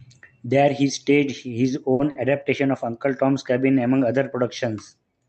There he staged his own adaptations of "Uncle Tom's Cabin" among other productions.